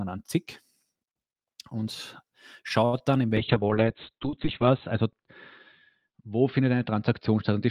an zig und schaut dann, in welcher Wallet tut sich was. Also wo findet eine Transaktion statt? Und die